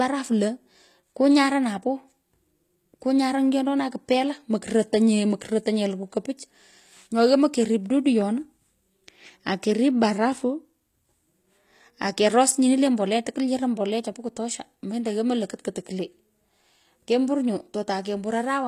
burafu lo kunyura ngiyondononi, kupela mokrotonye mokroyonye lukwu kopich. Nyoo yomoi kerip duduyon akerip barafu akeros nyini lee mboleya tukwul yoroi mboka chopo kutosha mende yomoi lo kolotei kwulee kembur nyoo totakembur arawa